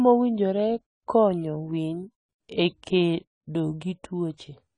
mowinjore konyo winy e kedo gi tuoche.